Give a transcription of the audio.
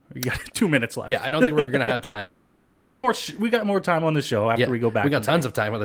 we got two minutes left. Yeah, I don't think we're gonna have time, more sh- we got more time on the show after yeah, we go back. We got tons of time on the